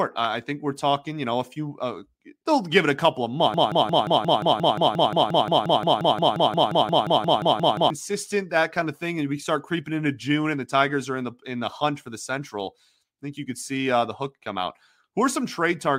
I, I think we're talking, you know, a few. Uh, they'll give it a couple of months. consistent that kind of thing, and we start creeping into June, and the Tigers are in the in the hunt for the Central, I think you could see uh, the hook come out. Who are some trade targets